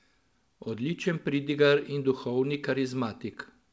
Odličen pridigar in duhovni karizmatik!